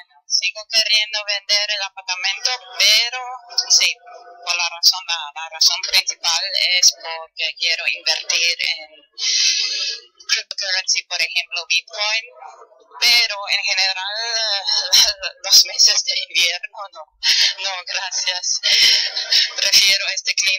sigo queriendo vender el apartamento, pero sí, por la razón, la, razón principal es porque quiero invertir en cryptocurrency, por ejemplo, Bitcoin, pero en general los meses de invierno no, no, gracias. Prefiero este clima